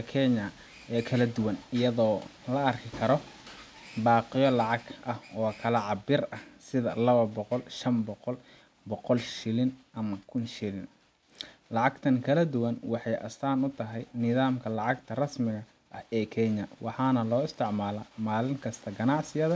Kenya oo kala duwan, iyadoo la arki karo baaqyo lacag ah oo kala cabir ah sida laba boqo, shan boqol, boloql shillin iyo iyo kun shillin. Lacagtan kala duwan waxay astaan u tahay nidaamka lacagta rasmiga ah ee Kenya, waxaana loo isticmaalaa maalin kasta ganacsiga